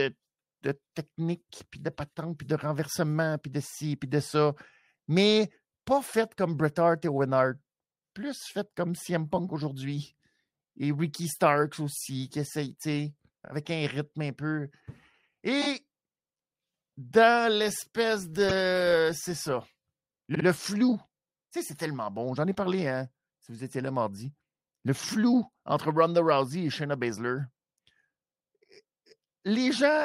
de, techniques, puis de patentes, puis de renversements, puis de ci, puis de ça. Mais pas fait comme Bret Hart et Owen Hart plus fait comme CM Punk aujourd'hui. Et Ricky Starks aussi, qui essaye, tu avec un rythme un peu. Et dans l'espèce de. C'est ça. Le flou. Tu sais, c'est tellement bon. J'en ai parlé, hein, si vous étiez là mardi. Le flou entre Ronda Rousey et Shayna Baszler. Les gens,